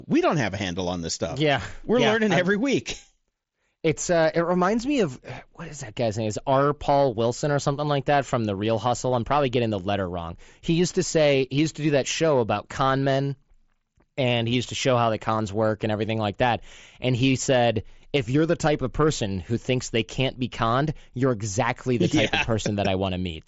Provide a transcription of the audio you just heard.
we don't have a handle on this stuff. Yeah. We're yeah, learning I'm, every week. It's uh it reminds me of what is that guy's name? Is R. Paul Wilson or something like that from The Real Hustle? I'm probably getting the letter wrong. He used to say he used to do that show about con men and he used to show how the cons work and everything like that. And he said, if you're the type of person who thinks they can't be conned, you're exactly the type yeah. of person that I want to meet.